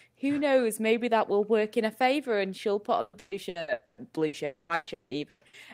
who knows? Maybe that will work in a favour, and she'll put on the blue shirt, uh, blue shirt, white shirt, even.